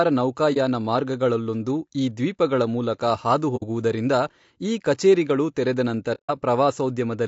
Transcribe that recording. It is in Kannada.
ನೌಕಾಯಾನ ಮಾರ್ಗಗಳಲ್ಲೊಂದು ಈ ದ್ವೀಪಗಳ ಮೂಲಕ ಹಾದುಹೋಗುವುದರಿಂದ ಈ ಕಚೇರಿಗಳು ತೆರೆದ ನಂತರ ಪ್ರವಾಸೋದ್ಯಮದಲ್ಲಿ